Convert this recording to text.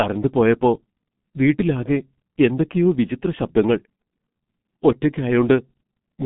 Current പോയപ്പോ, വീട്ടിലാകെ എന്തൊക്കെയോ വിചിത്ര ശബ്ദങ്ങൾ. ഒറ്റയ്ക്കായോണ്ട്